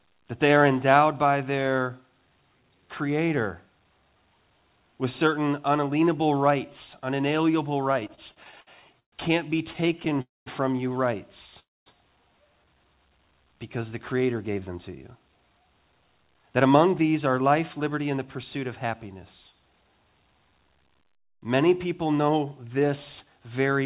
That they are endowed by their creator with certain unalienable rights, unalienable rights, can't be taken from you rights because the creator gave them to you. That among these are life, liberty, and the pursuit of happiness. Many people know this very